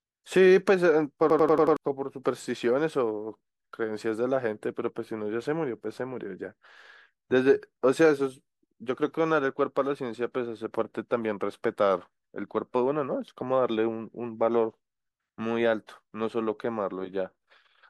Sí, pues eh, por, o por supersticiones o creencias de la gente, pero pues si uno ya se murió, pues se murió ya. Desde, o sea, eso es, yo creo que donar el cuerpo a la ciencia, pues hace parte también respetar el cuerpo de uno, ¿no? Es como darle un, un valor muy alto, no solo quemarlo y ya.